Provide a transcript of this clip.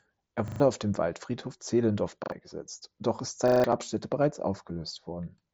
Er wurde auf dem Waldfriedhof Zehlendorf beigesetzt, doch ist seine Grabstätte bereits aufgelöst worden.